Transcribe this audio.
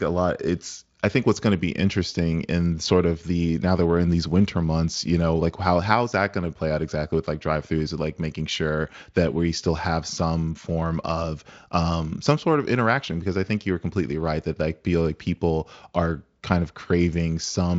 a lot, it's, I think what's going to be interesting in sort of the now that we're in these winter months, you know, like how how's that going to play out exactly with like drive-throughs like making sure that we still have some form of um, some sort of interaction because I think you were completely right that like be like people are kind of craving some